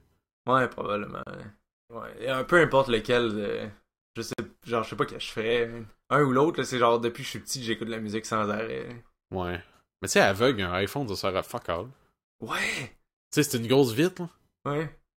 Ouais, probablement. Ouais. un peu importe lequel, je sais, genre, je sais pas que je ferais. Un ou l'autre, c'est genre, depuis que je suis petit, j'écoute de la musique sans arrêt. Ouais. Mais tu sais, aveugle, un iPhone, ça sert à fuck all. Ouais! Tu sais, c'est une grosse vitre, là. Ouais.